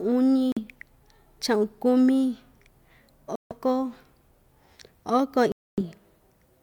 uñi, cha'un kumi, oko, oko iin,